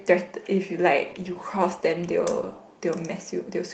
threat~ if you like you cross them they will they will mess you they will